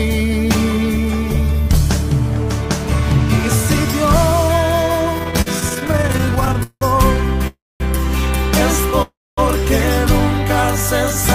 mí. Y si Dios me guardó, es porque nunca